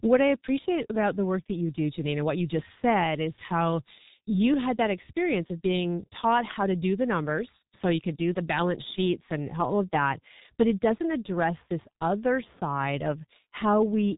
What I appreciate about the work that you do, Janina, what you just said is how you had that experience of being taught how to do the numbers. So you could do the balance sheets and all of that. But it doesn't address this other side of how we